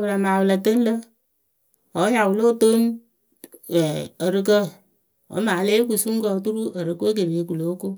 pɨ la maa pɨ lǝ tɨŋ lǝ wǝ́ wɨ ya wɨ lóo toŋ ǝrɨkǝ wǝ́ maa lée yee kɨsuŋkǝ oturu ǝrɨkǝ we kɨ re kɨ lóo ko.